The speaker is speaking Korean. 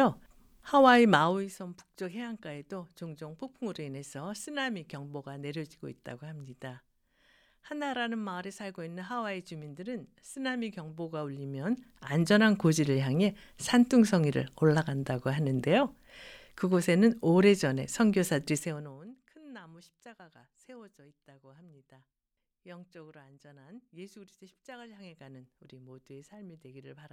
하와이 마우이섬 북쪽 해안가에도 종종 폭풍으로 인해서 쓰나미 경보가 내려지고 있다고 합니다. 하나라는 마을에 살고 있는 하와이 주민들은 쓰나미 경보가 울리면 안전한 고지를 향해 산둥성이를 올라간다고 하는데요. 그곳에는 오래전에 선교사들이 세워놓은 큰 나무 십자가가 세워져 있다고 합니다. 영적으로 안전한 예수 그리스도 십자가를 향해 가는 우리 모두의 삶이 되기를